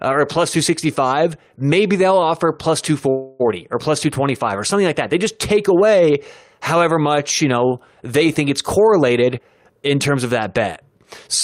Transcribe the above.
uh, or plus 265, maybe they'll offer plus 240 or plus 225 or something like that. They just take away however much, you know, they think it's correlated in terms of that bet.